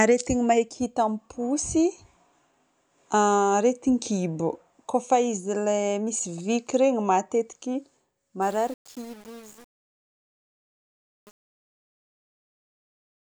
Aretina maheky hita amin'ny posy, ahh aretin-kibo. Kofa izy le misy viky iregny matetiky marary kibo izy. Dia tsara zegny raha alagna